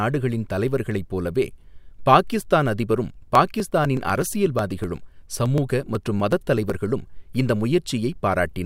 நாடுகளின் தலைவர்களைப் போலவே, பாகிஸ்தான் அதிபரும் பாகிஸ்தானின் அரசியல்வாதிகளும் சமூக மற்றும் மதத் தலைவர்களும் இந்த முயற்சியை பாராட்டினர்.